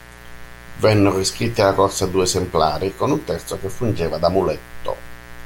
Vennero iscritti alla corsa due esemplari, con un terzo che fungeva da muletto.